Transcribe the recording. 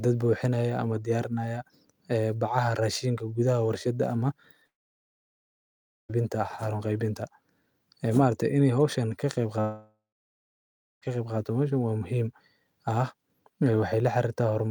dad buxinaya ama diyarinaya ee bacaha rashinka gudhaha warshaada ama qebinta ee maaragtee in ee hoshan ka qeb meshan waa muhiim ah, waxee la xarirta